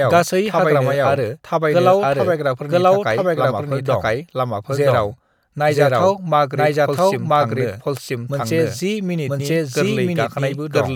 "गासै हाग्रामायाव थाबायनो आरो गोलाव थाबायग्राफोरनि थाखाय लामाफोर दं, जेराव नायजाथाव मार्गारेत फल्ससिम थांनो मोनसे 10 मिनितनि गोरलै